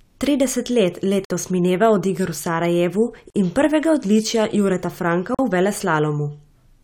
Trideset let letos mineva od iger v Sarajevu in prvega odličja Jureta Franka v veleslalomu.